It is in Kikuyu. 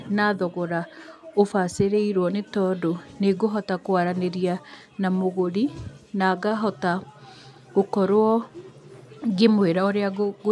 na thogora ubacĩrĩirwo tondũ nĩguhota kwaranĩria na mũguri na ngahota gũkorwo ngĩmwĩra ũrĩa ngwenda